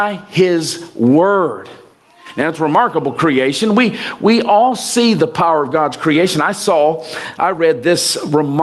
his word. Now it's remarkable creation. We, we all see the power of God's creation. I saw, I read this